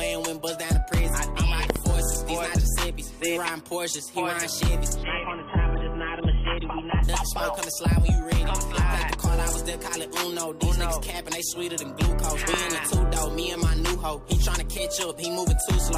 way and went bust down to prison. I'm like a forces, these not just hippies. We riding Porsches, he riding Chevys. Knife on the chopper, just not a machete. We not done, smoke, come and slide when you ready. Take the card, I was there, call it Uno. These niggas capping, they sweeter than glucose. We in the two though, me and my new hoe. He trying to catch up, he moving too slow.